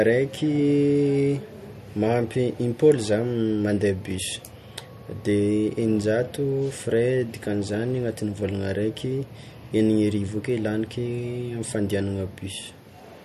araiky mahampy impolo zah mande bus de eninjato frais dikan'izany agnatin'ny araiky eniny arivo ake laniky amy fandianana bus.